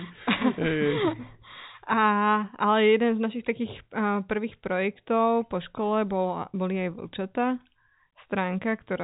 A, ale jeden z našich takých a, prvých projektov po škole bol, boli aj vlčata, stránka,